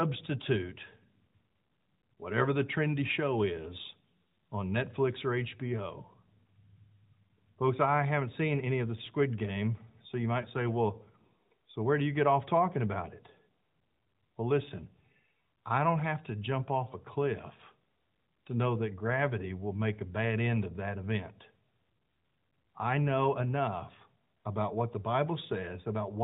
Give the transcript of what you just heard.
substitute whatever the trendy show is on Netflix or HBO. Folks, I haven't seen any of the Squid Game, so you might say, well, so where do you get off talking about it? Well, listen. I don't have to jump off a cliff to know that gravity will make a bad end of that event. I know enough about what the Bible says, about